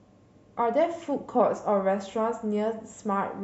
are there food courts or restaurants near Smart